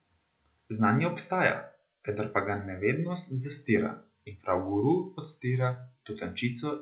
Znanje obstaja, vendar pa ga nevednost zastira in prav guru odstira to tančico